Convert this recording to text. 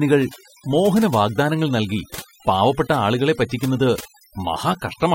കമ്പനികള്‍ മോഹന വാഗ്ദാനങ്ങള്‍ നല്‍കി പാവപ്പെട്ട ആളുകളെ പറ്റിക്കുന്നത് മഹാകഷ്ടമാണ്.